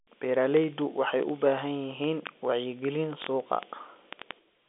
Beeraleydu waxay u baahan yihiin wacyigelin suuqa.